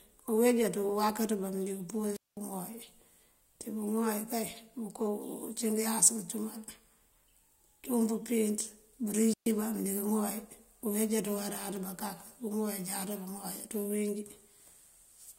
Uweejáatú uwakëţ bá mëëndíŋ purir bëŋooy. Ţí bëëŋoy kay munko cí ngëëyas ngëëncúmal cíwun pëëmpíiţ abëruwí cíbá mëëndíŋ bëŋooy. Uweejáaţú waráţá bá kak bëŋooy jáaţa bëëŋoya ţí bíwínjí.